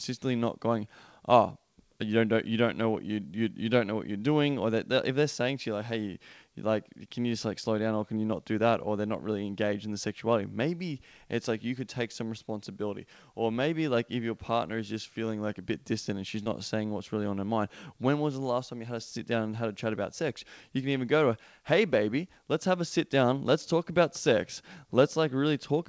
consistently not going, oh, you don't, don't you don't know what you you, you don't know what you're doing, or that, that if they're saying to you like, hey, like can you just like slow down or can you not do that or they're not really engaged in the sexuality maybe it's like you could take some responsibility or maybe like if your partner is just feeling like a bit distant and she's not saying what's really on her mind when was the last time you had to sit down and had a chat about sex you can even go to her hey baby let's have a sit down let's talk about sex let's like really talk